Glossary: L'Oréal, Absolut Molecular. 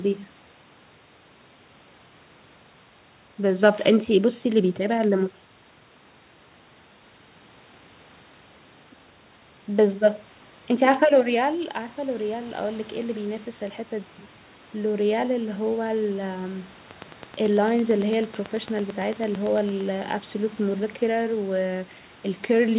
بالظبط انتي بصي اللي بيتابع اللي م... بالظبط انتي عارفة لوريال عارفة لوريال اقولك ايه اللي بينافس الحتة دي لوريال اللي هو اللاينز اللي هي البروفيشنال بتاعتها اللي هو الابسولوت مولكيولر والكيرلي